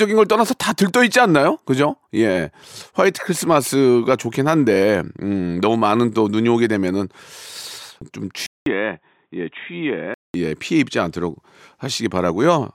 걸 떠나서 다 들떠 있지 않나요? 그죠? 예. 화이트 크리스마스가 좋긴 한데 음, 너무 많은 또 눈이 오게 되면은 좀 추위에 예, 추위에 예, 피해 입지 않도록 하시기 바라고요.